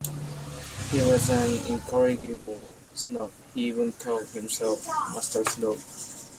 He was an incorrigible snob; he even called himself Master Snob.